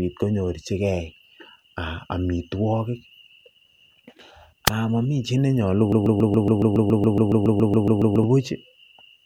konyorcike amitwokik, momii chii nenyolu buch